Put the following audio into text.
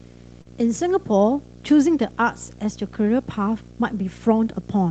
in Singapore choosing the arts as your career path might be frowned upon